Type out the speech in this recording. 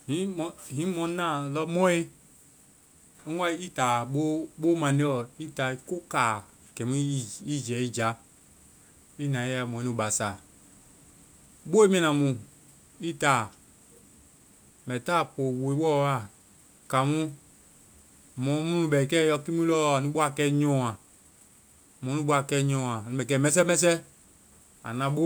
Hiŋi mɔ-hiŋi mɔ na, andɔ mɔe, ŋ wa i taa bo-bo mandeɔ kɛmu i ta ko kaa i jɛ i ja, i na i ya mɔɛ nu basa. Booe miana mu i taa? Mɛ ta poo boe bɔ wa. Kaŋmu mɔ mu nu bɛ kɛmu lɔ anu bɔa kɛ nyɔa. Anu bɔa kɛ nyɔa. Anu bɛ kɛ mɛsɛ mɛsɛ. Anua bo